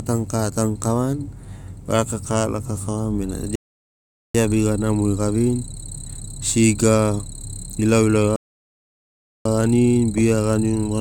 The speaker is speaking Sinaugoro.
tanu kava tanu kavani ga raka kava raka kavani bena dia veiga namori ga veini siga ilau ilauri ga ganirini bia ga niuni